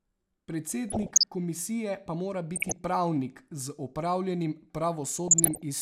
Predsednik komisije pa mora biti pravnik z opravljenim pravosodnim